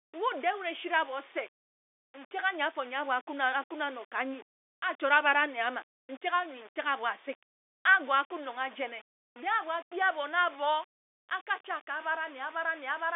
wud de wud esira abor se ntek anyi afor nyi abor akuna anor ka nyi achora abara anne ama ntek anyi ntek abor asik abor akun na nga a jeae je abor akpi abon abor aka cha ka abara anne abara anne